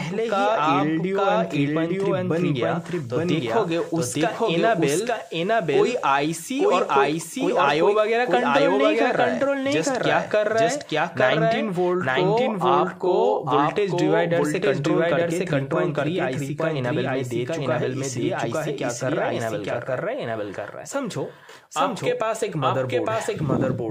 पहले ही आपका L D O N three point three बन गया तो देखोगे उसका एनाबेल कोई आईसी और कोई कोई आईओ वगैरह कंट्रोल नहीं कर रहा है जस्ट क्या कर रहा है 19 वोल्ट को आपको वोल्टेज डिवाइडर से कंट्रोल करके 3.3 आईसी का एनाबेल में दे चुका है इसलिए आईसी क्या कर रहा है एनाबल कर रहा है समझो आपके पास एक मदरबोर्ड